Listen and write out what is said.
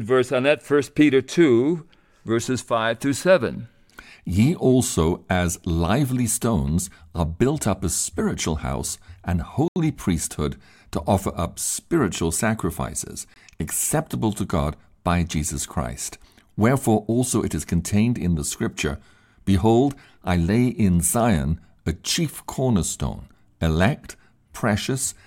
verse on that, 1 Peter 2, verses 5 through 7. Ye also, as lively stones, are built up a spiritual house and holy priesthood to offer up spiritual sacrifices, acceptable to God by Jesus Christ. Wherefore also it is contained in the Scripture Behold, I lay in Zion a chief cornerstone, elect, precious,